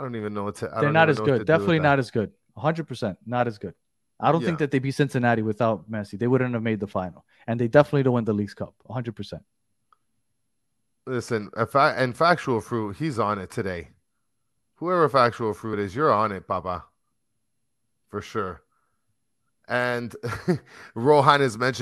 don't even know what to. I They're not as good. Definitely not as good. 100 percent not as good. I don't yeah. think that they would be Cincinnati without Messi. They wouldn't have made the final, and they definitely don't win the League's Cup. 100 percent. Listen, and factual fruit, he's on it today. Whoever factual fruit is, you're on it, Papa, for sure. And Rohan is